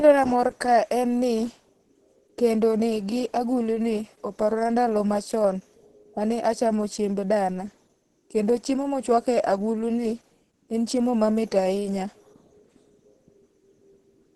na mor ka en ni, kendo ni gi agulu ni oparo na ndalo machon, ma ne achamo chiemb dana. Kendo chiemo mochwak e agulu ni, en chiemo mamit ahinya.